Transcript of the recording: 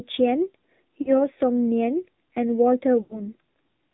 Chian Yeo Song Nian and Walter